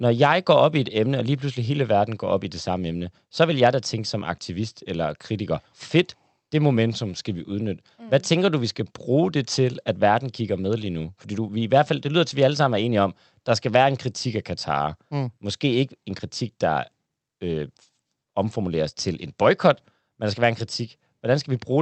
når jeg går op i et emne, og lige pludselig hele verden går op i det samme emne, så vil jeg da tænke som aktivist eller kritiker, fedt, det momentum skal vi udnytte. Mm. Hvad tænker du, vi skal bruge det til, at verden kigger med lige nu? Fordi du, vi i hvert fald, det lyder til, at vi alle sammen er enige om, der skal være en kritik af Katar. Mm. Måske ikke en kritik, der øh, omformuleres til en boykot, men der skal være en kritik. Hvordan skal vi bruge